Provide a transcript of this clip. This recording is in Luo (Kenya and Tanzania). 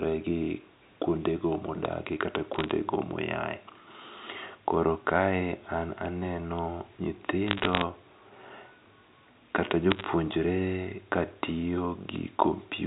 gi kwondego modakie kata kwondego moyae. Koro kae an aneno nyithindo kata jopuonjre katiyo gi kompyuta